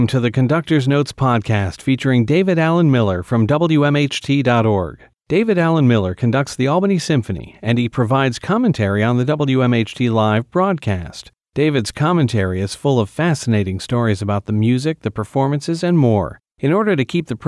to the Conductor's Notes podcast featuring David Allen Miller from WMHT.org. David Allen Miller conducts the Albany Symphony and he provides commentary on the WMHT Live broadcast. David's commentary is full of fascinating stories about the music, the performances, and more. In order to keep the